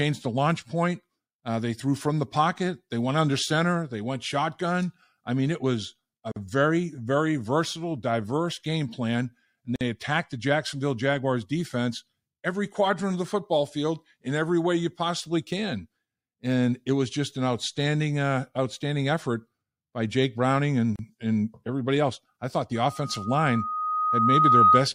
changed the launch point. Uh, they threw from the pocket. They went under center. They went shotgun. I mean, it was a very, very versatile, diverse game plan. And they attacked the Jacksonville Jaguars defense every quadrant of the football field in every way you possibly can. And it was just an outstanding, uh, outstanding effort by Jake Browning and and everybody else. I thought the offensive line had maybe their best